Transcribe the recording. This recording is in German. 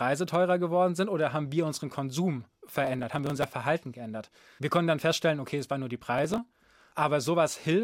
Preise teurer geworden sind oder haben wir unseren Konsum verändert? Haben wir unser Verhalten geändert? Wir konnten dann feststellen, okay, es waren nur die Preise aber sowas hilft